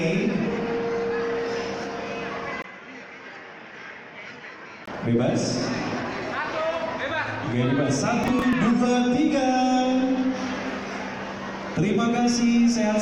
Bebas? Satu, bebas. Tiga bebas. Satu, dua, tiga. Terima kasih, sehat